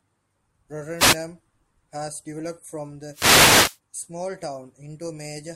Rotterdam has developed from a small town into a major